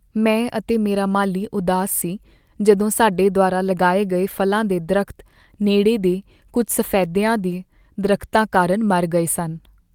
ਮੈਂ ਅਤੇ ਮੇਰਾ ਮਾਲੀ ਉਦਾਸ ਸੀ ਜਦੋਂ ਸਾਡੇ ਦੁਆਰਾ ਲਗਾਏ ਗਏ ਫ਼ਲਾਂ ਦੇ ਦਰੱਖਤ ਨੇੜੇ ਦੇ ਕੁੱਝ ਸਫ਼ੈਦੀਆਂ ਦੇ ਦਰਖਤਾਂ ਕਾਰਨ ਮਰ ਗਏ ਸਨ।